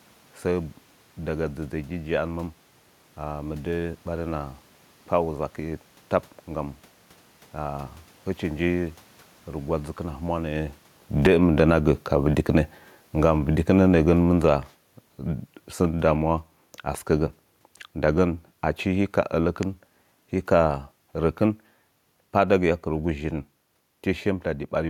sə daga dzədzəgi ja'anməm mɨ də'ə ɓarina kpa'a wuzakɨye tab nggam hɨchi nji rɨgwa dzɨkɨn a hɨnwa nə'n də'ə mɨndəna gə dɨkɨnə nggam vɨdikɨnə nə'ə gən sən damuwa asɨkəgən ndagən achi hii ka ələkɨn hika rəkɨn pa'a dagɨye kɨrəgu zhirin, tii shemtə adi ɓari